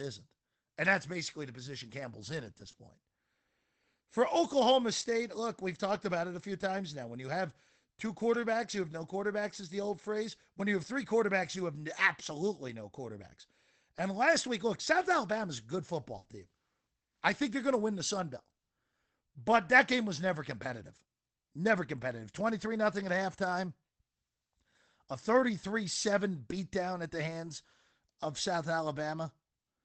isn't. And that's basically the position Campbell's in at this point. For Oklahoma State, look, we've talked about it a few times now. When you have two quarterbacks, you have no quarterbacks, is the old phrase. When you have three quarterbacks, you have absolutely no quarterbacks. And last week, look, South Alabama is a good football team. I think they're going to win the Sun Belt. But that game was never competitive. Never competitive. 23 nothing at halftime. A 33-7 beatdown at the hands of South Alabama.